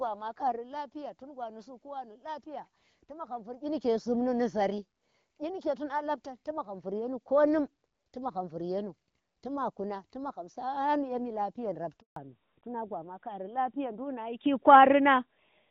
gwa ma khari Lafiya, tun gwa nusu ku wanu Lafiya ti magham vur gyi nike zhun nu ni zhari. Kyi nike zhun nu ni zhari kyi nike tuna tuna labtan, tu magham vur yonu, ko num tu magham vur yenu, tu ma kuna, ti magham saanu ye mi lafiya ndi rafti wanu. tuna gwa na kari lafiya nduk na yiki kwari nan